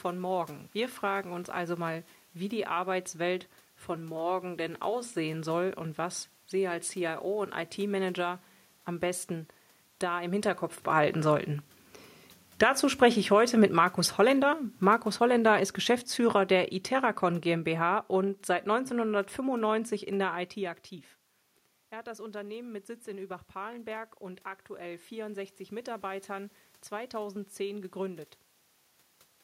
von morgen. Wir fragen uns also mal, wie die Arbeitswelt von morgen denn aussehen soll und was Sie als CIO und IT-Manager am besten da im Hinterkopf behalten sollten. Dazu spreche ich heute mit Markus Holländer. Markus Holländer ist Geschäftsführer der Iteracon GmbH und seit 1995 in der IT aktiv. Er hat das Unternehmen mit Sitz in Übach-Palenberg und aktuell 64 Mitarbeitern 2010 gegründet.